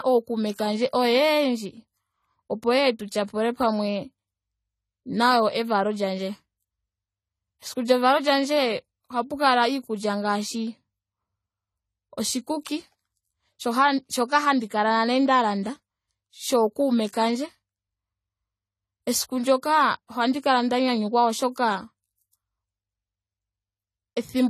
ookume kandje oyendji opo tuye tu tyapule pamwe nayo evalo lyandje. esiku lyevalo lyandje ohapu kala iikulya ngaashi oshikuki. sho- shoka handi kala nale nda landa shookuume kandje. Esiku ndyoka ohandi kala nda nyanyukwa oshoka ethimbo